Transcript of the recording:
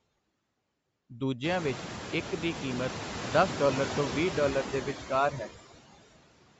ਦੂਜਿਆਂ ਵਿੱਚ, ਇੱਕ ਦੀ ਕੀਮਤ ਦਸ ਡਾਲਰ ਤੋਂ ਵੀਹ ਡਾਲਰ ਦੇ ਵਿਚਕਾਰ ਹੈ।